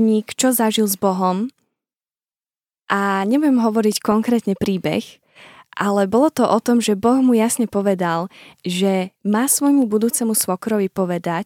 čo zažil s Bohom. A nebudem hovoriť konkrétne príbeh, ale bolo to o tom, že Boh mu jasne povedal, že má svojmu budúcemu svokrovi povedať,